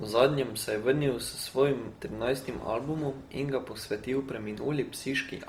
zadnjem se je vrnil s svojim trinajstim albumom in ga posvetil preminuli psički